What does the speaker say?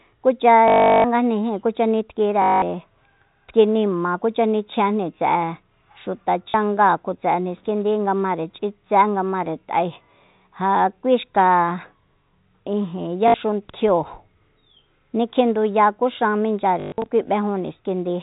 kucha yangajnijin kucha nik'ire tki nima kucha nichjenjni tse'e xuta changa kjo tse'e niskindi nga mare ch'itsé nga mare t'ae ja kui xka yaxuntjio nikjinduya ku xan minchyare ku kui b'ejun niskindi